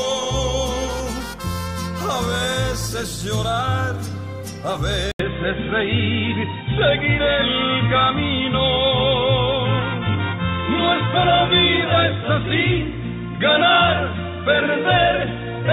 A veces llorar, a veces reír, seguir el camino. Nuestra vida es así, ganar, perder